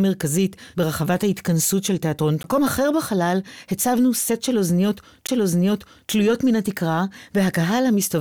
המרכזית ברחבת ההתכנסות של תיאטרון במקום אחר בחלל הצבנו סט של אוזניות תלויות מן התקרה, והקהל המסתובב